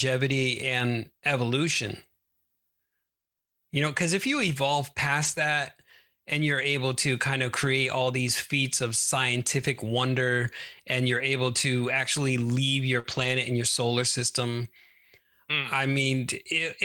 longevity and evolution. You know, because if you evolve past that and you're able to kind of create all these feats of scientific wonder and you're able to actually leave your planet and your solar system, mm. I mean, it,